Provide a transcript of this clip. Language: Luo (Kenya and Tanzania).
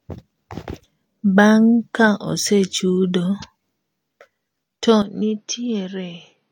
Bang' ka osechudo to nitiere